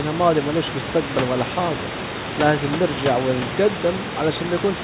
ماضي ملوش مستجل ولا حاضر، لازم نرجع ونتجدم عشان نكون في